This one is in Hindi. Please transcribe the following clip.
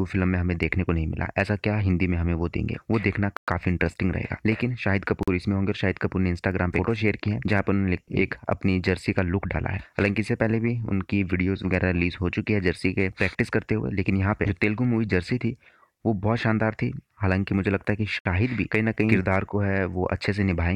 फिल्म में हमें देखने को नहीं मिला ऐसा क्या हिंदी में हमें वो देंगे वो देखना काफी इंटरेस्टिंग रहेगा लेकिन शाहिद कपूर इसमें होंगे शाहिद कपूर ने इंस्टाग्राम पे फोटो शेयर किया है जहाँ पर उन्होंने एक अपनी जर्सी का लुक डाला है हालांकि इससे पहले भी उनकी वीडियोज वगैरह रिलीज हो चुकी है जर्सी के प्रैक्टिस करते हुए लेकिन यहाँ पे जो तेलुगु मूवी जर्सी थी वो बहुत शानदार थी हालांकि मुझे लगता है कि शाहिद भी कहीं ना कहीं किरदार को है वो अच्छे से निभाएंगे